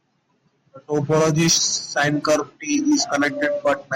The topologist's sine curve "T" is connected but